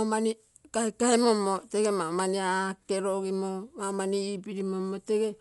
maumani kaikaimomo, maumani aakerogimo. maumani ipirimommo rege